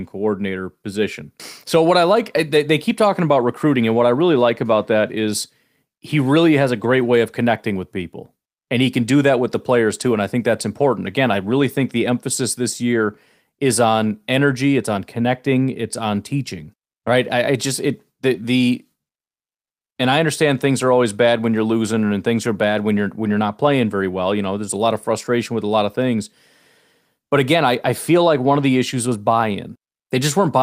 coordinator position. So, what I like, eh, they, they keep talking about recruiting, and what I really like about that is he really has a great way of connecting with people. And he can do that with the players too. And I think that's important. Again, I really think the emphasis this year is on energy, it's on connecting, it's on teaching, right? I, I just, it, the, the and I understand things are always bad when you're losing and things are bad when you're when you're not playing very well. You know, there's a lot of frustration with a lot of things. But again, I, I feel like one of the issues was buy-in. They just weren't